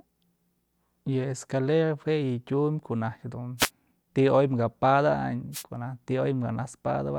yë escalera jue yë tyumbyë konajtyë dun ti'i oy ka padayn ko'o naj ti'i oy kanaspadawayn